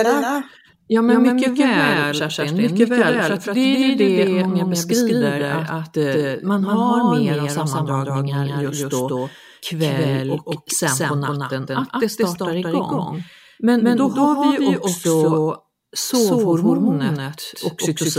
Karina? Ja men mycket väl Kerstin, mycket väl. För att det är ju det många beskriver att att eh, man har mer av sammandragningar just då kväll och sen på natten, att det startar igång. Men då mm. har vi ju också sovhormonet